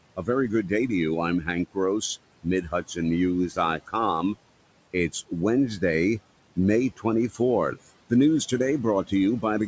A very good day to you. I'm Hank Gross, MidHudsonNews.com. It's Wednesday, May 24th. The news today brought to you by the